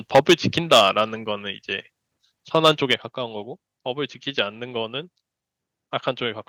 법을 지킨다라는 거는 이제 선한 쪽에 가까운 거고, 법을 지키지 않는 거는 악한 쪽에